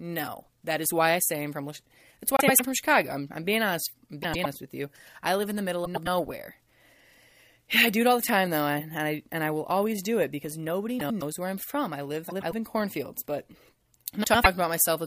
No. That is why I say I'm from. That's why I say I'm from Chicago. I'm, I'm being honest. I'm being honest with you. I live in the middle of nowhere. Yeah, I do it all the time though, and I and I will always do it because nobody knows where I'm from. I live I live in cornfields, but enough talking about myself. Let's